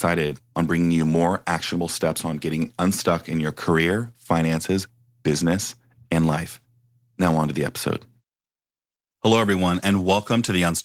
excited on bringing you more actionable steps on getting unstuck in your career, finances, business, and life. Now, on to the episode. Hello, everyone, and welcome to the Unstuck